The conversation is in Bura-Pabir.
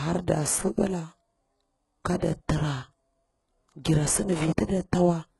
harda sibila kada traa gira sidi viti da tawa,